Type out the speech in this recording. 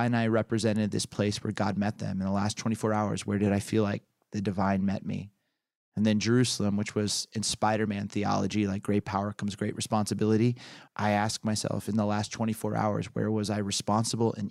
Sinai represented this place where God met them in the last 24 hours. Where did I feel like the divine met me. And then Jerusalem, which was in Spider Man theology, like great power comes great responsibility. I ask myself in the last 24 hours, where was I responsible and